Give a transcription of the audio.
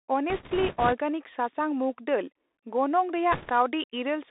honestly organic ᱥᱟᱥᱟᱝ ᱢᱩᱠ ᱰᱟᱹᱞ ᱜᱚᱱᱚᱝ ᱨᱮᱭᱟᱜ ᱠᱟᱣᱰᱤ ᱤᱨᱟᱹᱞ